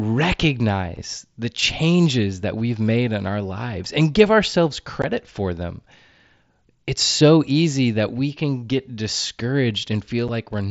recognize the changes that we've made in our lives and give ourselves credit for them, it's so easy that we can get discouraged and feel like we're